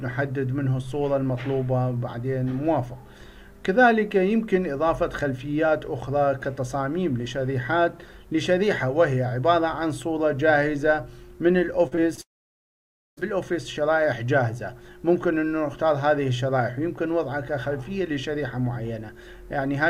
نحدد منه الصورة المطلوبة وبعدين موافق كذلك يمكن إضافة خلفيات أخرى كتصاميم لشريحات لشريحة وهي عبارة عن صورة جاهزة من الأوفيس بالأوفيس شرائح جاهزة ممكن أنه نختار هذه الشرائح ويمكن وضعها كخلفية لشريحة معينة يعني هاي